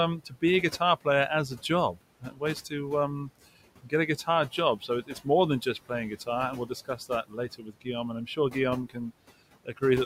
um, to be a guitar player as a job, uh, ways to um, get a guitar job. So it's more than just playing guitar, and we'll discuss that later with Guillaume. And I'm sure Guillaume can agree that